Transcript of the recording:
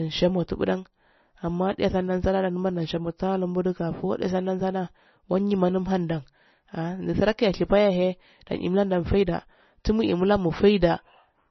she tubu dan amma nseya saladan numan nosha mota nubu dan muduga gon yin ma mda han dan aha azra yesha ya'eh den eh mul hadan faida tunmo eh mul hamo faida